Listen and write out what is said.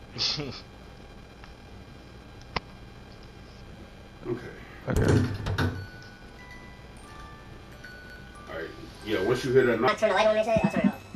okay. Okay. Alright. Yeah, once you hit a knock, turn the light on They say, I'll turn it